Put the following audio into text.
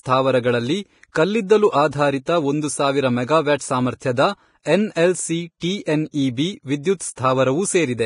ಸ್ಥಾವರಗಳಲ್ಲಿ, ಕಲ್ಲಿದ್ದಲು ಆಧಾರಿತ ಒಂದು ಸಾವಿರ ಮೆಗಾವ್ಯಾಟ್ ಸಾಮರ್ಥ್ಯದ ಎನ್ಎಲ್ಸಿ ಟಿಎನ್ಇಬಿ ವಿದ್ಯುತ್ ಸ್ಥಾವರವೂ ಸೇರಿದೆ.